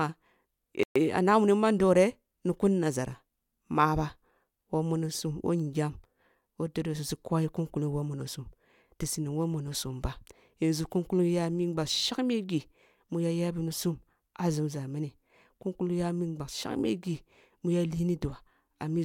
a na wuni man doreh? Ni kun nazara maaba, who munisum, who ngyam, who munisum di si ning who munisum ba yanzu kun kullung yci mi bashangme gi mu ya yaghnisum a zumza mini kun kullung ya mi bashangmi gi mu ya lini duah a mi